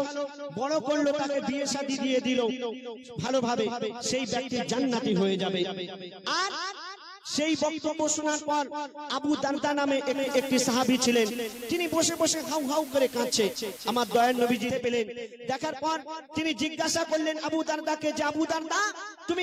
বড় করলো তাকে বিয়ে শাদি দিয়ে দিল ভালোভাবে সেই ব্যক্তি জান্নাতি হয়ে যাবে আর সেই বক্তব্য শোনার পর আবু দারদা নামে একটি সাহাবি ছিলেন তিনি বসে বসে হাউ হাউ করে কাঁদছে আমার দয়ার নবীজি দেখতে পেলেন দেখার পর তিনি জিজ্ঞাসা করলেন আবু কে যে আবু দান্দা তুমি